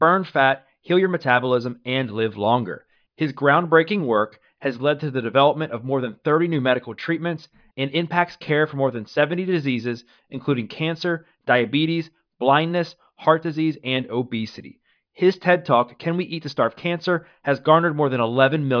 Burn Fat, Heal Your Metabolism, and Live Longer. His groundbreaking work has led to the development of more than 30 new medical treatments and impacts care for more than 70 diseases, including cancer, diabetes, blindness, heart disease, and obesity. His TED Talk, Can We Eat to Starve Cancer, has garnered more than 11